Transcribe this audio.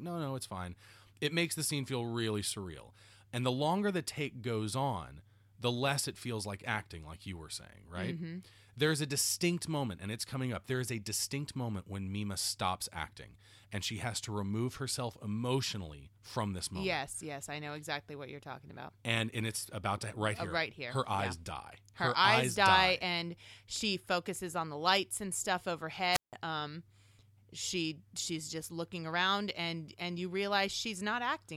"No, no, it's fine." It makes the scene feel really surreal. And the longer the take goes on, the less it feels like acting, like you were saying, right? Mm-hmm. There's a distinct moment, and it's coming up. There is a distinct moment when Mima stops acting and she has to remove herself emotionally from this moment. Yes, yes, I know exactly what you're talking about. And and it's about to right uh, here. Uh, right here. Her eyes yeah. die. Her, her eyes, eyes die, die, and she focuses on the lights and stuff overhead. Um, she she's just looking around and and you realize she's not acting